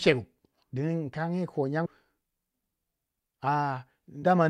cegu ding inkanga yi ko nyangu dama